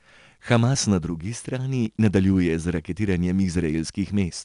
Hamas, na drugi strani, nadaljuje z raketiranjem izraelskih mest.